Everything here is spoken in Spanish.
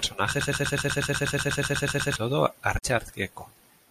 personajes todo a Richard Gecko.